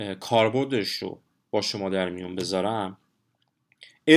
کاربردش رو با شما در میون بذارم